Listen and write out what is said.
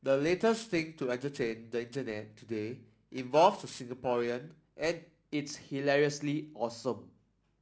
the latest thing to entertain the Internet today involves Singaporean and it's hilariously awesome